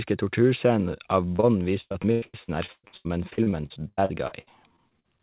torturscenen av Bond viser at Mikkelsen er født som en filmens «bad guy».